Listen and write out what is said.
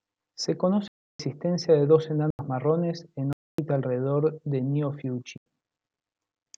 Se conoce existencia de dos enanas marrones en órbita alrededor de Ni Ophiuchi.